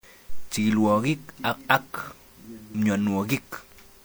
Chikil tyaangik ak myanwokik